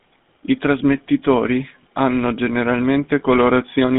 I trasmettitori hanno generalmente colorazioni